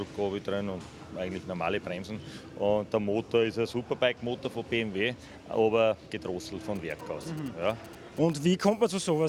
Gasdruckkurbel drin und eigentlich normale Bremsen. Und der Motor ist ein Superbike-Motor von BMW, aber gedrosselt vom Werk aus. Mhm. Ja. Und wie kommt man zu sowas?